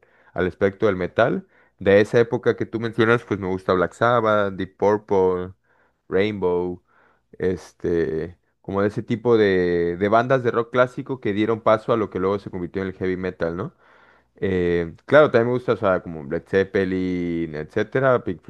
al espectro del metal. De esa época que tú mencionas, pues me gusta Black Sabbath, Deep Purple, Rainbow, este, como de ese tipo de, de bandas de rock clásico que dieron paso a lo que luego se convirtió en el heavy metal, ¿no? Eh, claro, también me gusta, o sea, como Led Zeppelin, etcétera, Pink